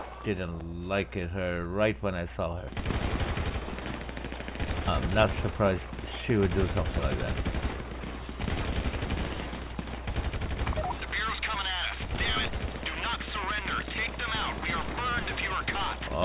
didn't like it, her right when I saw her. I'm not surprised she would do something like that.